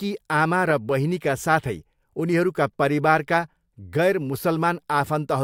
आमा र बहिनीका साथै उनीहरूका परिवारका गैर मुसलमान आफन्तहरू